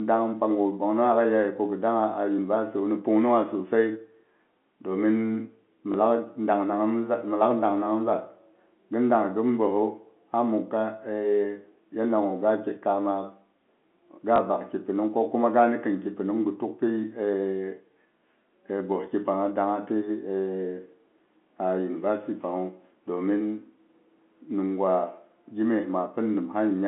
pang gu ɓong nogn yaye ko ghi dangha a university ni pung nung ha sosai domin mi lak dang nang za mi lak dang nang za ghin dang hai ghin ghin boehu a mughaga yanda gu ga ake kamak ga bak ki pinung ko kuma ga ni khin ki pinung gi tukpi boeh ki pangha a university pang nu domin nimgwa gi meh ma pin nimsa nya